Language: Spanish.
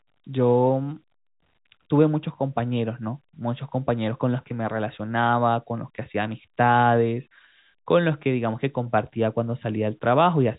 yo tuve muchos compañeros, ¿no? Muchos compañeros con los que me relacionaba, con los que hacía amistades, con los que digamos que compartía cuando salía del trabajo y